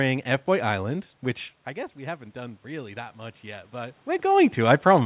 F Boy Island, which I guess we haven't done really that much yet, but we're going to, I promise.